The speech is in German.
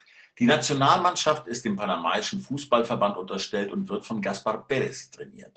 Die Nationalmannschaft ist dem panamaischen Fußballverband unterstellt und wird vom Gaspar Perez trainiert.